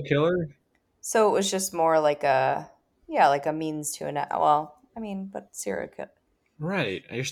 killer. So it was just more like a yeah, like a means to an end. well, I mean, but serial killer. Right. You're